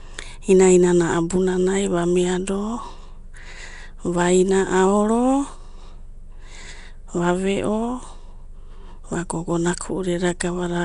ina'inana bunana va'miado, va'ina aoro, va've o, va'gogo naku'uda eda gavada